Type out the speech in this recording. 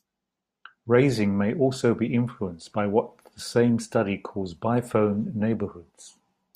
Raising may also be influenced by what that same study calls biphone neighborhoods.